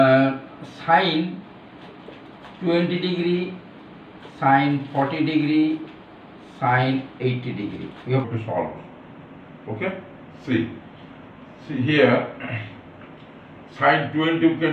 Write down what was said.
uh, sine 20 degree, sine 40 degree, sine 80 degree. We have to solve. Okay? See. See here, sine 20 you can